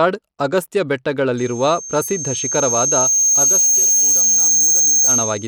ಅಗಸ್ತ್ಯ ಬೆಟ್ಟಗಳಲ್ಲಿರುವ ಪ್ರಸಿದ್ಧ ಶಿಖರವಾದ ಅಗಸ್ತ್ಯರ್ಕೂಡಂನ ಮೂಲ ನಿಲ್ದಾಣವಾಗಿದೆ.